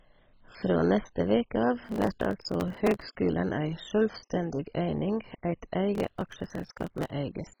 Frå neste veke av vert altså høgskulen ei sjølvstendig eining, eit eige aksjeselskap med eige